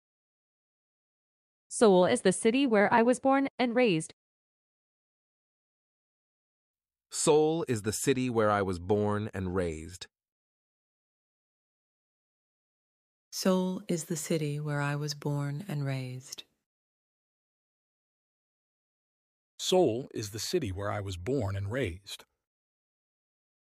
Seoul is the city where I was born and raised. Seoul is the city where I was born and raised. Seoul is the city where I was born and raised. Seoul is the city where I was born and raised.